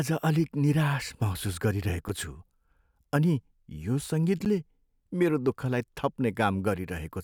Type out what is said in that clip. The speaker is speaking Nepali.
अलिक निराश महसुस गरिरहेको छु अनि यो सङ्गीतले मेरो दुःखलाई थप्ने काम गरिरहेको